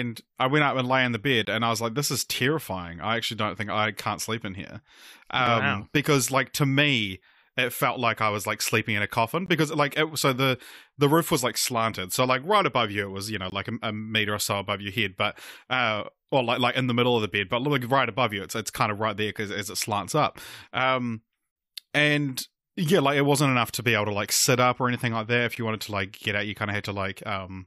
I went up and lay in the bed, and I was like, "This is terrifying." I actually don't think I can't sleep in here, um, wow. because like to me, it felt like I was like sleeping in a coffin because like it, so the the roof was like slanted, so like right above you it was you know like a, a meter or so above your head, but uh, or like like in the middle of the bed, but like right above you it's it's kind of right there because as it slants up, um, and yeah, like it wasn't enough to be able to like sit up or anything like that. If you wanted to like get out, you kind of had to like um,